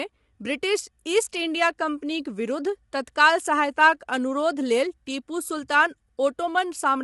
British East India कम्पनीक विरुद्ध तत्काल सहायताक अनुरोध लेल टीपू सुल्तान ओटोमन